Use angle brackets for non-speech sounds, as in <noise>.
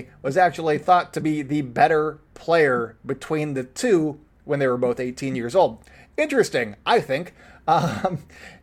was actually thought to be the better player between the two when they were both 18 years old. Interesting, I think. <laughs> Um,